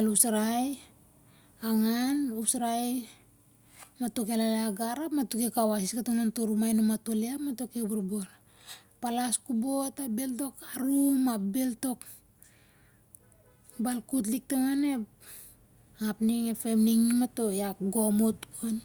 usrai ap mato kel kawas ma kating lon ramai ap mato ki barbar ap tok aram ting ba ep femali. Palas kobot ap bel balkut.